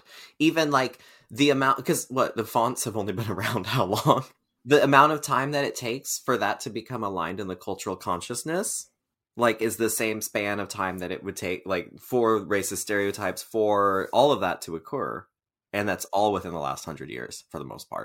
even like the amount, because what the fonts have only been around how long? The amount of time that it takes for that to become aligned in the cultural consciousness, like, is the same span of time that it would take, like, for racist stereotypes, for all of that to occur. And that's all within the last hundred years for the most part.